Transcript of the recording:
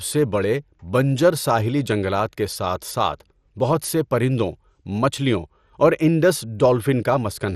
سے بڑے بنجر ساحلی جنگلات کے ساتھ ساتھ بہت سے پرندوں، مچھلیوں اور انڈس ڈولفن کا مسکن